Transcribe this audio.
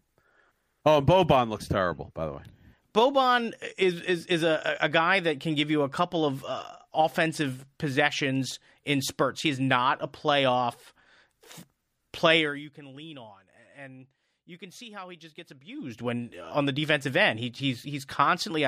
Oh, and Boban looks terrible, by the way. Boban is is is a, a guy that can give you a couple of uh, offensive possessions in spurts. He is not a playoff f- player you can lean on, and you can see how he just gets abused when uh, on the defensive end. He, he's he's constantly